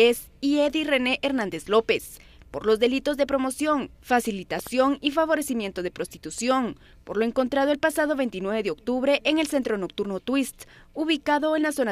Avilés y Eddie René Hernández López por los delitos de promoción, facilitación y favorecimiento de prostitución, por lo encontrado el pasado 29 de octubre en el centro nocturno Twist, ubicado en la zona